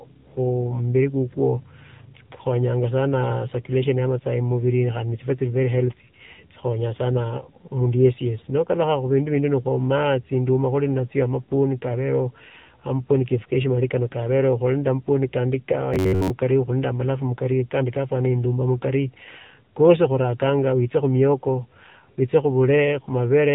mumbiri kukwo tsikhonyanga circulation ya amatsahi mubili khandi ne tsifwa chili very healthy tsi khonya sana mundu yesi yesi. Nikalukha khu bindi tsinduma khuli nnatsio amapwoni kabereho amapwoni kef uke shimali kano kabereho khuli nende akandi ka yellow mukari amalofu mukari kandi kafwana tsinduma mukari kosi khurakanya. Oitse khumioko khubule khamabale